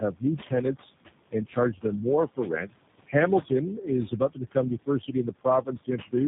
have new tenants and charge them more for rent. Hamilton is about to become the first city in the province to introduce